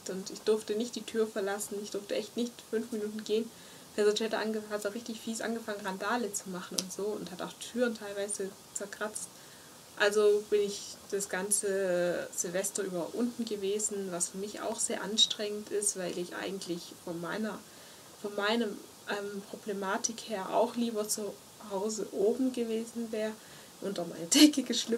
und ich durfte nicht die Tür verlassen. Ich durfte echt nicht fünf Minuten gehen. Also Chat hat er richtig fies angefangen, Randale zu machen und so und hat auch Türen teilweise zerkratzt. Also bin ich das ganze Silvester über unten gewesen, was für mich auch sehr anstrengend ist, weil ich eigentlich von meiner von meinem ähm, Problematik her auch lieber zu Hause oben gewesen wäre unter meine Decke geschlüpft